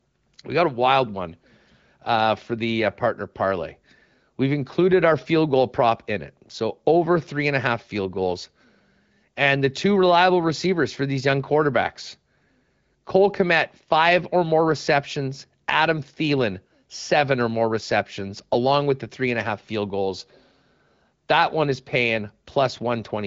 We got a wild one uh, for the uh, partner parlay. We've included our field goal prop in it. So over three and a half field goals. And the two reliable receivers for these young quarterbacks Cole Kmet, five or more receptions. Adam Thielen, seven or more receptions, along with the three and a half field goals. That one is paying plus 125,